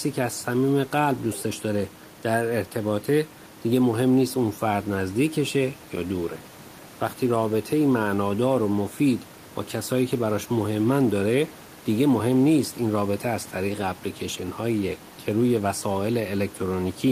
که از صمیم قلب دوستش داره در ارتباطه دیگه مهم نیست اون فرد نزدیکشه یا دوره وقتی رابطه ای معنادار و مفید با کسایی که براش مهمن داره دیگه مهم نیست این رابطه از طریق اپلیکیشن هایی که روی وسایل الکترونیکی